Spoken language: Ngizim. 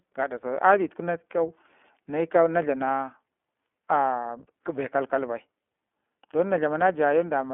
gaɗa zada a rituku ne kau na kau na dlam na bee kalkal bai, don na dlam na jayan